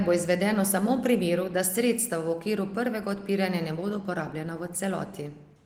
bo izvedeno samo v primeru, da sredstva v okviru prvega odpiranja ne bodo porabljena v celoti.